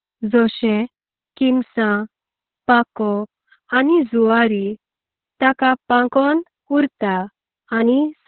जोशे किंशाम। पाको आनी जुवारी तका पांकोन उरता आनी